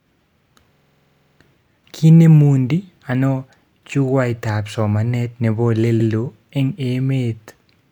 Kinemundi ano jukwaitab somanet nebo oleloo eng emet?